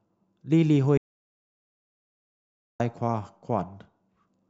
Lee Li Hui Sai Hua Kuan